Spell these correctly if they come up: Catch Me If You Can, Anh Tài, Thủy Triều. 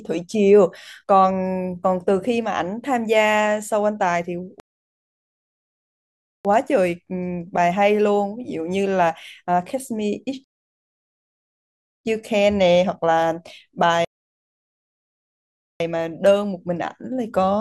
Thủy Triều. Còn còn từ khi mà ảnh tham gia show anh Tài thì quá trời ừm, bài hay luôn. Ví dụ như là à, Catch Me If You Can nè hoặc là bài mà đơn một mình ảnh thì có